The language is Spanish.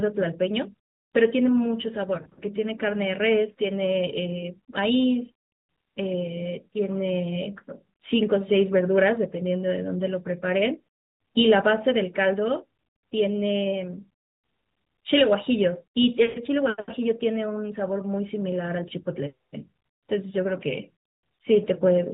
tlalpeño, pero tiene mucho sabor porque tiene carne de res, tiene eh, maíz, eh, tiene cinco o seis verduras, dependiendo de dónde lo preparen. Y la base del caldo tiene chile guajillo. Y el chile guajillo tiene un sabor muy similar al chipotle. Entonces yo creo que sí te puede